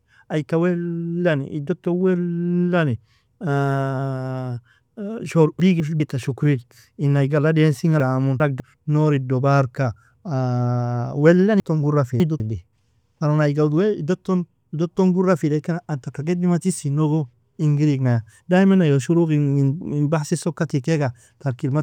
Ai ika wellan, idoton wellan sh- digita shukril, in aiga aladinsin galg damun, nour ido barka, wellan idoton gurafi li, taron aiga wea idoton idoton gurafili ikan, an taka gedimatisnogo, ingir iignaya, daymana shroqi in bahthig sokka tikaiga, tar kelmatoka